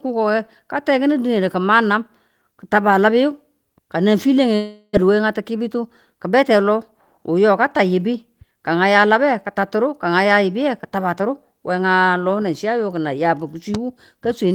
kuko nge ka teki̱nu dine ki̱n ma nam ki̱ tama labiyu kanan file nge bwalde we ti̱kibitu ki̱ bete lo wuyo ka ta yibi ka a ya labe ki̱ tattunu ka a ya yibiyu ki̱ tabatunu we a lo nanchi ayo a yabu kusi wu ka swendu